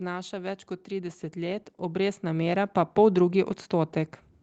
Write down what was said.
znaša več kot trideset let, obrestna mera pa poldrugi odstotek.